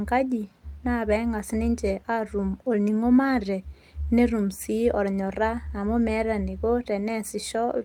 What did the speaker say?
tenkaji, na peng'as ninche atum olning'o maate netum si olnyorra. Amu meeta eniko teneesisho